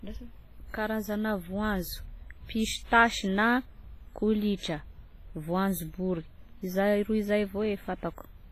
aloha, karazana voanzo pistasy na kolitra, voanzobory: zay roy izay avao e fantako.